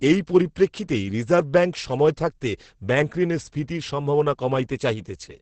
এই পরিপ্রেক্ষিতেই reserve, bank সময় থাকিতে ব্যাঙ্কঋণের স্ফীতির সম্ভাবনা কমাইতে চাহিতেছে